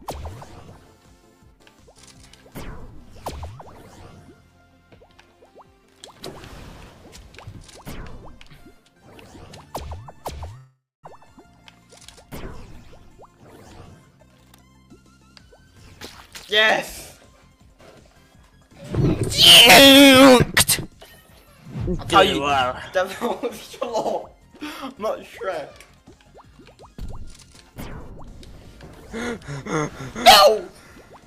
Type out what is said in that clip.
how you. not Shrek. no!